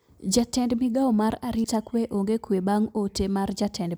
Jatend migao mar arita kwe ong`e kwe bang` ote mar jatend